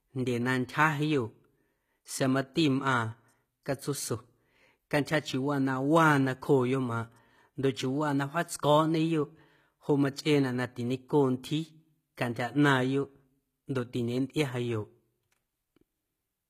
jndye na ntyjaayoꞌ sa̱a̱ mati mꞌaaⁿ catsuuso cantyja chiuuwaa na waa nacjooꞌyomꞌaaⁿꞌ ndoꞌ chiuuwaa na wjaatsco̱o̱ꞌñeyoꞌ joꞌ machꞌeenaꞌ na tiñecooꞌ ntyjii cantyja ꞌnaaⁿꞌyoꞌ ndoꞌ tiñentꞌiayoꞌ.